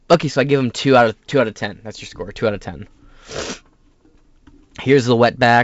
okay, so I give him two out of two out of ten. That's your score, two out of ten. Here's the wetback.